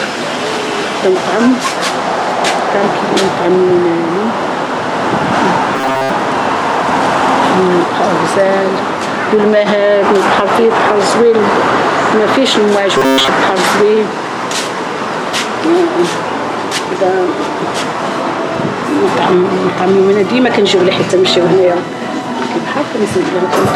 هذا مطعم كان كيما مطعم يوناني البحر والماء هاد والبحر فيه بحر زوين ما فيش المواج وداكشي بحر زوين هذا مطعم مطعم يوناني ديما كنجيو ليه حتى نمشيو هنايا البحر كنزيد لهم